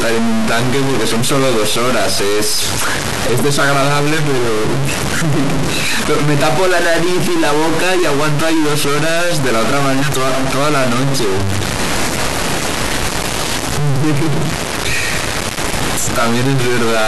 en un tanque porque son solo dos horas, es, es desagradable, pero... pero Me tapo la nariz y la boca y aguanto ahí dos horas, de la otra manera toda, toda la noche. También es verdad.